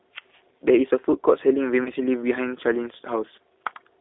There IS A Food Court Selling Vermicelli behind Charline's House